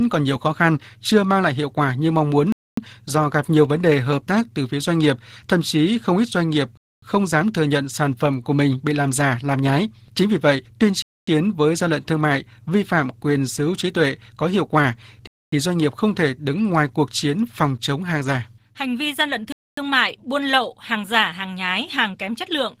còn nhiều khó khăn, chưa mang lại hiệu quả như mong muốn do gặp nhiều vấn đề hợp tác từ phía doanh nghiệp, thậm chí không ít doanh nghiệp không dám thừa nhận sản phẩm của mình bị làm giả, làm nhái. Chính vì vậy, tuyên chiến với gian lận thương mại, vi phạm quyền sở hữu trí tuệ có hiệu quả thì doanh nghiệp không thể đứng ngoài cuộc chiến phòng chống hàng giả hành vi gian lận thương mại, buôn lậu, hàng giả, hàng nhái, hàng kém chất lượng,